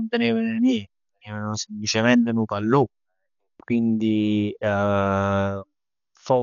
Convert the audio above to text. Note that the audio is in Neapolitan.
teneveno nient, teneven semplicemente nu pallone, quindi